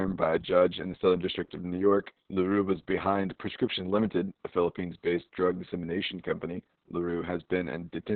term by a judge in the Southern District of New York. Le Roux was behind Prescription Limited, a Philippines based drug dissemination company. Le Roux has been in detention